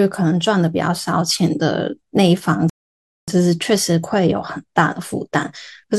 于可能赚的比较少钱的那一方，就是确实会有很大的负担。可